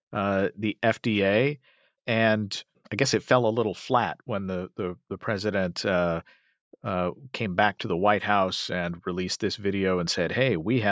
uh, the FDA, and I guess it fell a little flat when the the, the president. Uh, uh, came back to the White House and released this video and said, "Hey, we have